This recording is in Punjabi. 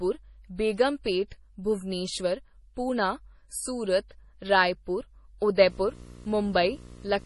ਬੇਗਮਪੈੱਟ, ਭੁਵਨੇਸ਼ਵਰ, ਪੂਨਾ, ਸੂਰਤ, ਰਾਏਪੁਰ, ਉਦੈਪੁਰ, ਮੁੰਬਈ,